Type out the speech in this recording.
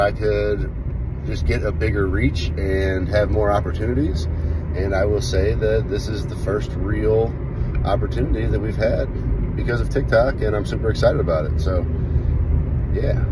I could just get a bigger reach and have more opportunities. And I will say that this is the first real opportunity that we've had because of TikTok, and I'm super excited about it. So yeah.